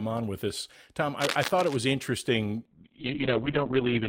on with us. Tom, I, I thought it was interesting. You, you, know, we don't really even